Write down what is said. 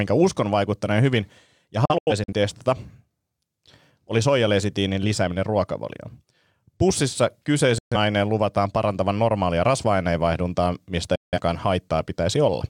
minkä uskon vaikuttaneen hyvin ja haluaisin testata, oli soijalesitiinin lisääminen ruokavalioon. Pussissa kyseisen aineen luvataan parantavan normaalia rasva-aineenvaihduntaa, mistä ainakaan haittaa pitäisi olla.